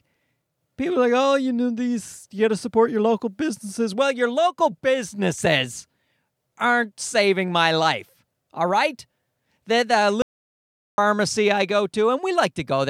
people are like, oh, you know, these, you got to support your local businesses. Well, your local businesses aren't saving my life. All right? They're the little pharmacy I go to, and we like to go